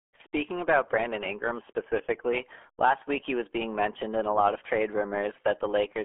Speaking about Brandon Ingram specifically, last week he was being mentioned in a lot of trade rumors that the Lakers